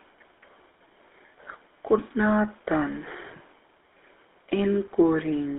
ih konaton en koret